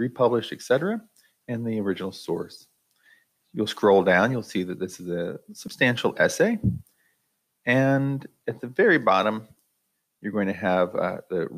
republished, etc., and the original source. You'll scroll down, you'll see that this is a substantial essay. And at the very bottom, you're going to have uh, the